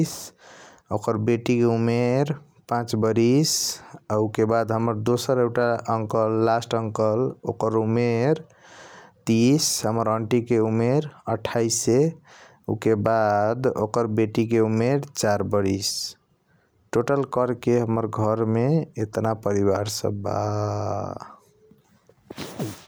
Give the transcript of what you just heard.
। ओकर बेटी के उमेर पाच बरिस उके बाद हमर दोसार एउटा अंकल लस्त अंकल के उमेर तीस हाम्रा आंटी के उमेर आठाईस उके बाद ओकर बेटी के । उमेर चार बरिस टोटल आकर के हमर घर मे यातना परिवार सब बा ।